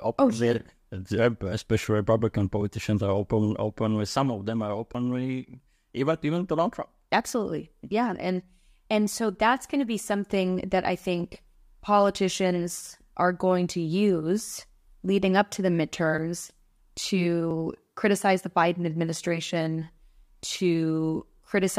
Oh, especially Republican politicians are open, openly, some of them are openly, even, even Donald Trump. Absolutely. Yeah. And, and so that's going to be something that I think politicians are going to use leading up to the midterms to criticize the Biden administration, to criticize